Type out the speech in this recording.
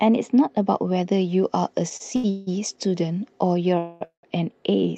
and it's not about whether you are a C student or you're an A